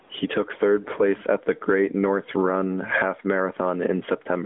He took third place at the Great North Run half marathon in September.